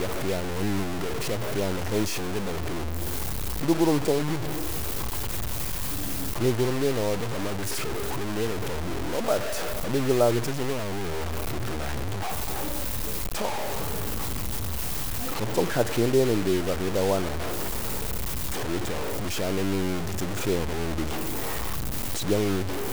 ƙiak pia na̱ hen nin ga̱ ƙiak pia na̱, hen shin ga̱ɗong pa̱ni, nda̱gurum tong ni, ni gurum nɗe na̱ ho dok a majistrate, gurum nɗe na̱ ntong ɗi, nobert, a ɓit ga̱ la ga̱ ta̱ shini a, heni o, ɓit ga̱la hen ta̱, toh muop tong kat kee nɗe na̱ nde zakyit awanang, heni toh ga̱sha na̱ ni da̱ ta̱ ga̱ kee hok nin ɗe, yong ni